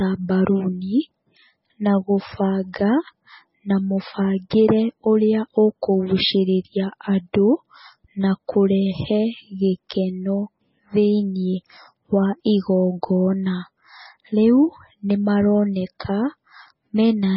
ta mbaruni, na gũbanga, na mũbangĩre ũrĩa ũkũgucĩrĩria andũ, na kũrehe gĩkeno thĩiniĩ wa igongona. Rĩu, nĩ maroneka mena